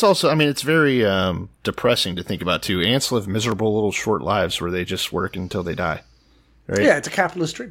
also I mean it's very um, depressing to think about too. Ants live miserable little short lives where they just work until they die. Right? Yeah, it's a capitalist dream.